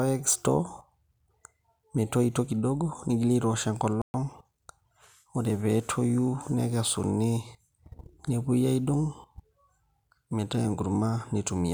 irpaek store metoito kidogo nigili aitoosh enkolong' ore pee etoyu nekesuni nepuoi aidong' metaa enkurma nitumiai.